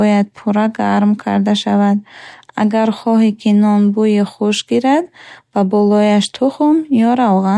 бояд пурра гарм карда шавад. Агар хоҳӣ, ки нон бӯйи хуш гирад ба болояш тухм ё равған